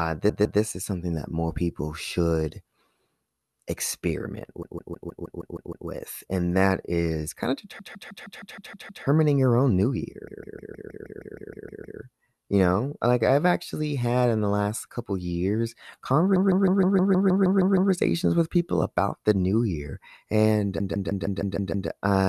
this is something that more people should experiment with. And that is kind of determining your own new year. You know, like I've actually had in the last couple years conversations with people about the new year. And um,